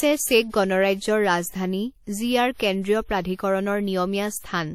Check গণৰাজ্যৰ ৰাজধানী যি ইয়াৰ কেন্দ্ৰীয় প্ৰাধিকৰণৰ নিয়মীয়া স্থান।